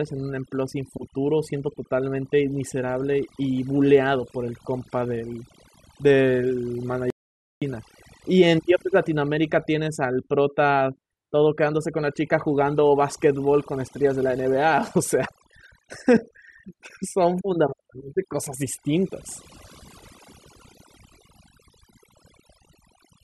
en un empleo sin futuro, siendo totalmente miserable y buleado por el compa del, del manager oficina. Y en The Office Latinoamérica tienes al prota todo quedándose con la chica jugando básquetbol con estrellas de la NBA. O sea, son fundamentalmente cosas distintas.